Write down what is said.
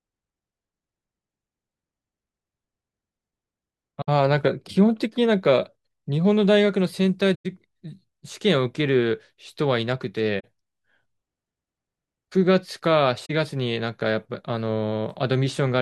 ああ、なんか基本的になんか、日本の大学のセンターじ試験を受ける人はいなくて、9月か4月になんかやっぱ、あのーアドミッションがあ